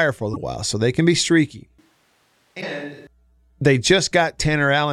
for a while. So they can be streaky. And they just got Tanner Allen